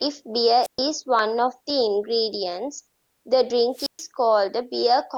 If beer is one of the ingredients, the drink called a beer